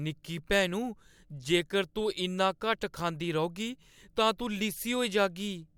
निक्की भैनु, जेकर तूं इन्ना घट्ट खंदी रौह्‌गी तां तूं लिस्सी होई जाह्‌गी।